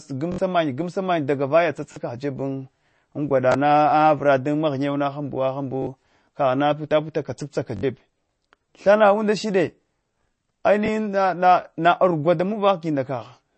gamsa mannya gamsa mannya davaya tsatsa kagh jebin gwadana vra da mgharytwane hmbuwa hubu kagh puta puta tsiptsaka jeb thana umlashute alnihin na rugwa da muvah ginda kagh